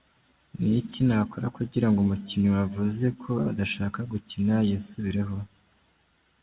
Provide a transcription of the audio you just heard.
Ni iki nakora kugira ngo umukinnyi wavuze ko adashaka gukina yisubireho?.